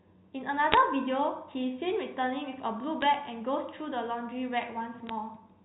in another video he seen returning with a blue bag and goes through the laundry rack once more